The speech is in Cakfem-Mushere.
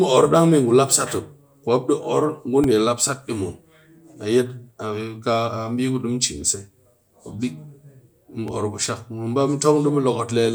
Or dang me ngu lap sat mop kwa mop de or ngu nde lap sat di mun a b? Ku du mun cin mop or ku shak ba d? Mu lokot